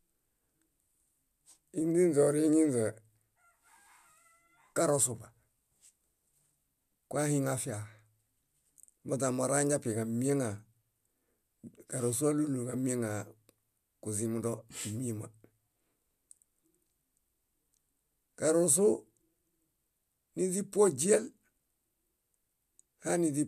Ínźinźe, karosu koahiŋafia. Moźamorañapi kamieŋa karosu álulu kamieŋa kuzimudo míama. Karosu niźipuoźiel, haniźipuo